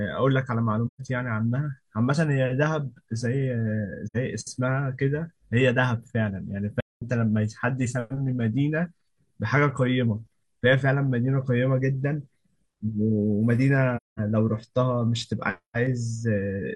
اقول لك على معلومات يعني عنها عامة هي دهب زي اه، زي اسمها كده هي دهب فعلا يعني انت لما حد يسمي مدينة بحاجة قيمة فهي فعلا مدينة قيمة جدا ومدينة لو رحتها مش تبقى عايز اه،